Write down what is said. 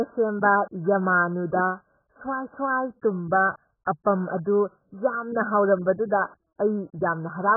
ꯁꯦꯝꯕ ꯌꯥꯃꯥꯅꯨꯗ ꯁꯨꯋꯥꯏ ꯁꯨꯋꯥꯏ ꯇꯨꯝꯕ ꯑꯞꯄꯝ ꯑꯗꯨ ꯌꯥꯝꯅ ꯍꯥꯎꯔꯝꯕꯗꯨꯗ ꯑꯩ ꯌꯥꯝꯅ